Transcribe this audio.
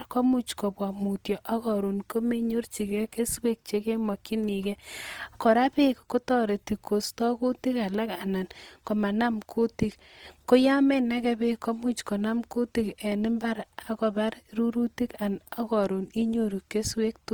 komuch kobwa mutyo ak koron ko menyorchi ge kesweg che kemokinige, kora beek kotoreti kosto kutik alak anan komanam kutik. Ko yon menage beek komuch konam kutik en mbar ak kobar rurutik ak koron inyoru keswek